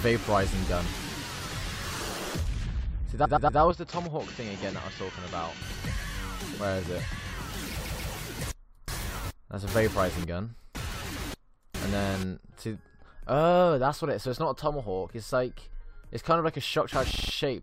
vaporizing gun. See, that was the tomahawk thing again that I was talking about. Where is it? That's a vaporizing gun. And then, see... Oh, that's what it is. So it's not a tomahawk. It's like it's kind of like a shock charge shape,